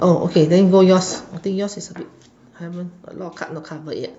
oh okay then go yours I think yours is a bit higher a lot of cards not cover yet